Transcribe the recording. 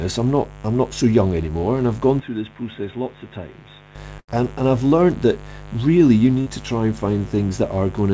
this. I'm not I'm not so young anymore, and I've gone through this process lots of times, and and I've learned that really you need to try and find things that are going to